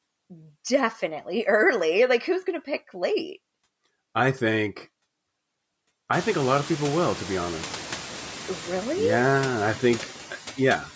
definitely early. Like, who's going to pick late? I think. I think a lot of people will, to be honest. Really? Yeah, I think. Uh, yeah.